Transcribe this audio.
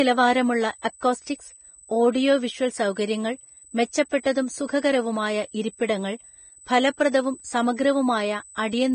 നിലവാരമുള്ള acoustics, audio visual സൗകര്യങ്ങൾ, മെച്ചപ്പെട്ടതും സുഖകരവുമായ ഇരിപ്പിടങ്ങൾ, ഫലപ്രദവും സമഗ്രവുമായ അടിയന്തര